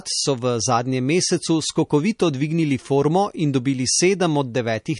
so v zadnjem mesecu skokovito dvignili formo in dobili sedem od devetih